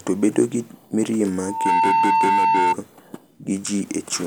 bedo gi mirima kendo bedo mabor gi ji e